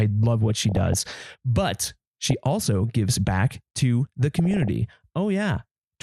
I love what she does. But she also gives back to the community. Oh yeah,